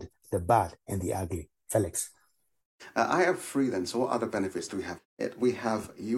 the bad, and the ugly. Felix. Uh, I have freedom. So, what other benefits do we have it, we have you